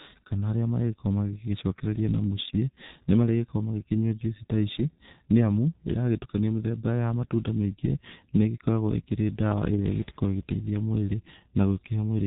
kana harĩa marĩgĩkowo magĩgĩcokereria na mũciĩ, nĩ marĩgĩkoragwo makĩnyua juice ta ici. Nĩ amu, yagĩtukanio mĩthemba ya matunda maingĩ nĩ ĩgĩkoragwo ĩkĩrĩ ndawa ĩrĩa ĩkoragwo ĩgĩteithia mwĩrĩ nagũkĩhe mwĩrĩ